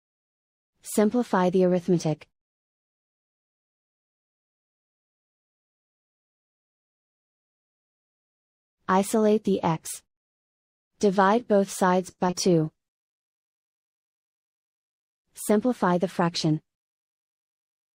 Simplify the arithmetic. Isolate the x. Divide both sides by 2. Simplify the fraction.